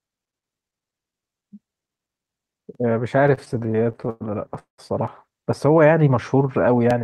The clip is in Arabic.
مش عارف ثدييات ولا لا الصراحة بس هو يعني مشهور قوي يعني